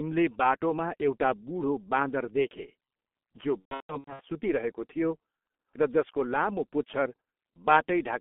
भीमले बाटोमा एउटा बुढो बाँदर देखे, जो बाटोमा सुतिरहेको थियो र जसको लामो पुच्छर बाटै